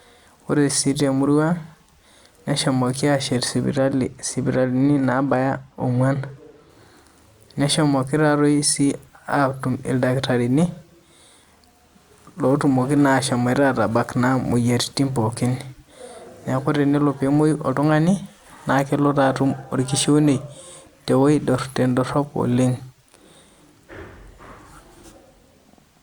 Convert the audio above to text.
ore sii temurua ang nehomoki ashet sipitalini nabaya ong'uan neshomoki sii atum ildakitarini atumoki naa ashom atabak moyiaritin pookin neeku tenelo nemoyiei oltung'ani naa kelo atum orkishune tewueji tedorop oleng